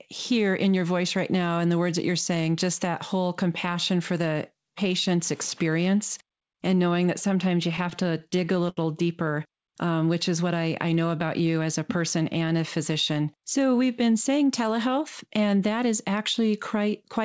hear in your voice right now and the words that you're saying, just that whole compassion for the patient's experience and knowing that sometimes you have to dig a little deeper, um, which is what I, I know about you as a person and a physician. So we've been saying telehealth, and that is actually quite, quite